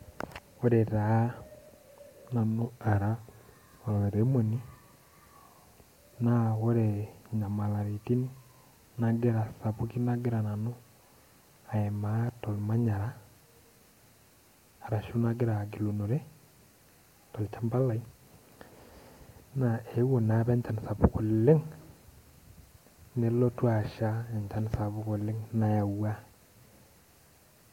Ore taa nanu ara olairemoni naa ore nyamalitin sapukin nagira aimaa tormanyara ashu nagira agilunore tolchamba lai, naa eeuo apa enchan sapuk oleng' nelotu asha enchan sapuk oleng' nayaua